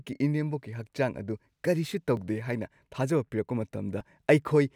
ꯏꯅꯦꯝꯕꯣꯛꯀꯤ ꯍꯛꯆꯥꯡ ꯑꯗꯨ ꯀꯔꯤꯁꯨ ꯇꯧꯗꯦ ꯍꯥꯏꯅ ꯊꯥꯖꯕ ꯄꯤꯔꯛꯄ ꯃꯇꯝꯗ ꯑꯩꯈꯣꯏ